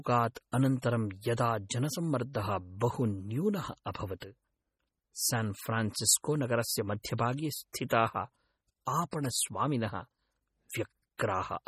अनन्तरं यदा जनसम्मर्दः बहुन्यूनः अभवत्, स्यान्फ़्रान्सिस्कोनगरस्य मध्यभागे स्थिताः आपणस्वामिनः व्यग्राः